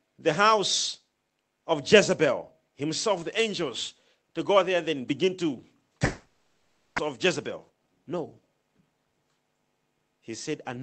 the house of Jezebel, himself, the angels, to go there and then begin to of Jezebel. No. He said,